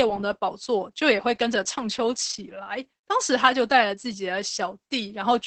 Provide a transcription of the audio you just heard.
王的宝座，就也会跟着唱秋起来。当时他就带着自己的小弟，然后